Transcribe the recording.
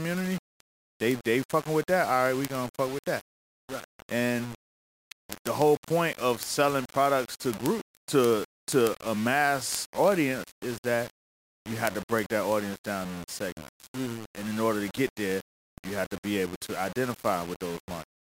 community, they they fucking with that. All right, we gonna fuck with that. Right. And the whole point of selling products to groups to to a mass audience is that you had to break that audience down into segments. Mm-hmm. And in order to get there, you had to be able to identify with those markets.